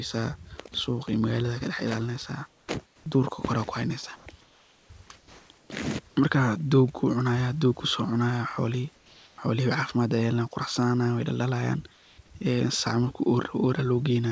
kareweysaa suqaa iyo magaladaa kareweysaa, durka Kore aya kuhaynesaa, markaa dogu so cunayaa, xolihi cafimaad ayey yelanayiin, wey qurasananayiin, wey daldalayaan, ee sacaa marku or aya logeynayaa,